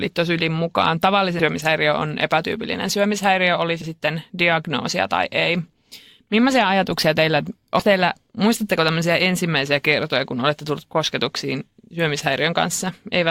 liittyy sylin mukaan. Tavallisen syömishäiriö on epätyypillinen syömishäiriö, oli sitten diagnoosia tai ei. Millaisia ajatuksia teillä, onko teillä, muistatteko tämmöisiä ensimmäisiä kertoja, kun olette tullut kosketuksiin syömishäiriön kanssa? Ei